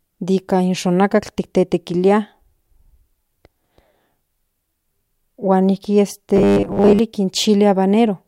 de ik in xonakatl tetekilia huan nijki este huelik in chili habanero